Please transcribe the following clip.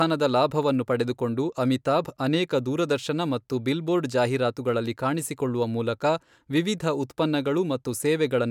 ಲಾಭವನ್ನು ಪಡೆದುಕೊಂಡು, ಅಮಿತಾಭ್ ಅನೇಕ ದೂರದರ್ಶನ ಮತ್ತು ಬಿಲ್ಬೋರ್ಡ್ ಜಾಹೀರಾತುಗಳಲ್ಲಿ ಕಾಣಿಸಿಕೊಳ್ಳುವ ಮೂಲಕ ವಿವಿಧ ಉತ್ಪನ್ನಗಳು ಮತ್ತು ಸೇವೆಗಳನ್ನು